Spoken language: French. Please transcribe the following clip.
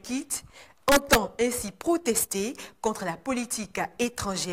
It entend ainsi protester contre la politique étrangère